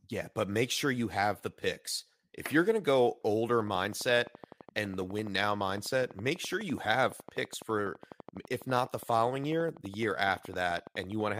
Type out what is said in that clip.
Yeah, but make sure you have the picks. If you're gonna go older mindset, and the win now mindset, make sure you have picks for if not the following year, the year after that, and you want to